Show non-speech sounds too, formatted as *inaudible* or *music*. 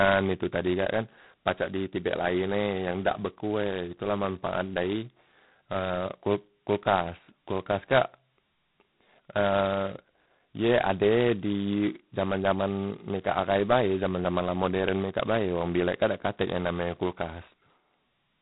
itu tadi kak kan pacak di tibek lain e yang dak beku e. Tu la manpaat dayi *hesitation* kol kolkas, kolkas kak *hesitation* ye ade di jaman- jaman meka ahai bae jaman- jaman la modern e kak bae wong bilek kan dak katek yang name e kolkas.